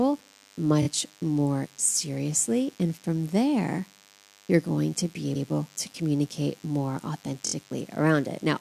much more seriously. And from there, you're going to be able to communicate more authentically around it. Now,